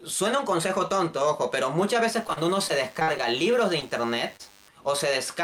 Suena un consejo tonto, ojo, pero muchas veces cuando uno se descarga libros de internet o se descarga